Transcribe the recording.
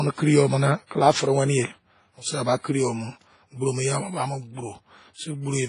mene ki yo mene kala fere wene ye wo se ba kiri yo mu gboro ma iya ma ba mo gboro mese gboro iye